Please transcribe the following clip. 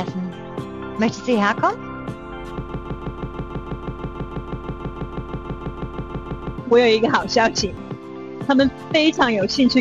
Möchtest du hierher kommen? 我有一个好消息，他们非常有兴趣